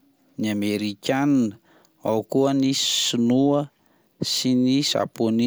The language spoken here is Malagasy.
,ny amerikana, ao ko ny sinoa sy ny japoney.